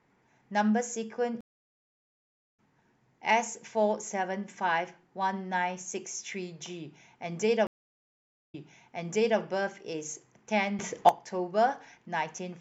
number sequence S four seven five one nine six three G and date of birth is tenth October nineteen